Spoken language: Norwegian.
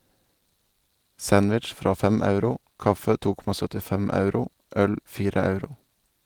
Sandwich fra 5 euro, kaffe 2,75 euro, øl 4 euro.